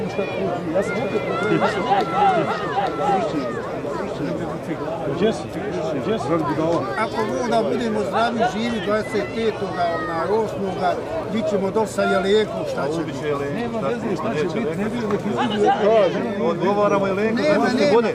Ja sam opet na kraju Gdje si? Ako voda budemo zdravi, živi 25. na 8. Bit ćemo dok sa Jelekom, šta će biti? Nema veze šta će biti, ne bi uvijek izgledati. Odgovaramo Jelekom, nema vode.